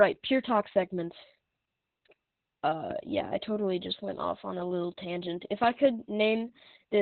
right, pure talk segment. Uh, yeah, I totally just went off on a little tangent. If I could name this